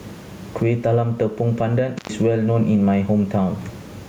Kueh Talam Tepong Pandan is well known in my hometown